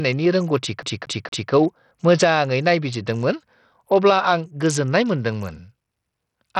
सालायनायनि रोंग'थिखौ माजाङै नायबिजिरदोंमोन अब्ला आं गोजोननाय मोनदोंमोन।